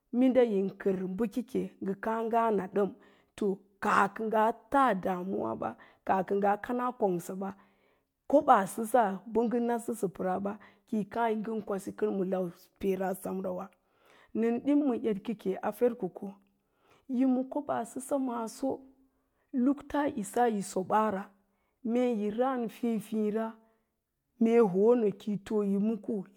mində yin kər bakake ngə káá ngaa na ɗəm to, kaa kə ngaa taa ɗamuwa ba, kaa kə ngaa kana kongsaɓa, koɓaasəsa bə nasəsa oə ɓa ki yi káá yi ngən kwasima kays a peera semrawa nən ɗi-m ma edke ke a ferko ko yi ma koɓaa səsa maaso, luktas'isa yi soɓaara mee yi raan fíí fíí ra, mee y ho'onə ki hik yi mudkə,